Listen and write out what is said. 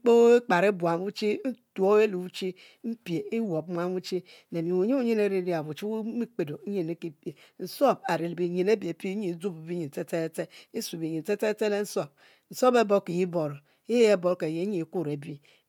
e'kparo buan wuchi, mpie le wuchi nyuob mmie muan wuchi, mi wuyin wuyen ah wuchi wumi kpido nyi nri ki pie, nsuom ari le binyen abi apie, nyi nzubo binyin ste ste ste le nsuom, nsuom aborkiyi boro, nyi e'kuro